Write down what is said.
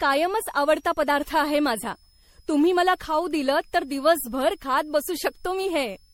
कायमच आवडता पदार्थ आहे माझा, तुम्ही मला खाऊ दिलंत तर दिवसभर खात बसू शकतो मी हे.